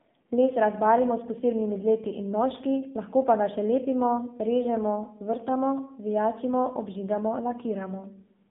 Les rezbarimo s posebnimi dleti in nožki, lahko pa ga še lepimo, režemo, vrtamo, vijačimo, obžigamo, lakiramo.